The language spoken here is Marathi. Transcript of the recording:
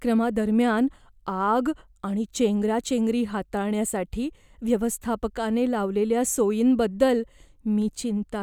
कार्यक्रमादरम्यान आग आणि चेंगराचेंगरी हाताळण्यासाठी व्यवस्थापकाने लावलेल्या सोयींबद्दल मी